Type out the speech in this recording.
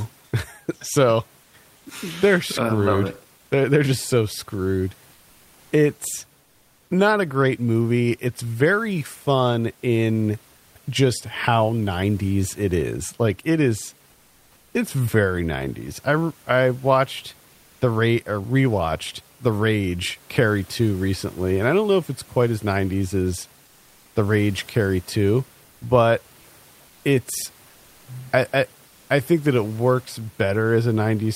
so they're screwed. They're, they're just so screwed. It's not a great movie. It's very fun in just how 90s it is. Like it is it's very 90s. I I watched the rate or rewatched The Rage Carrie 2 recently and I don't know if it's quite as 90s as The Rage Carrie 2, but it's I, I I think that it works better as a 90s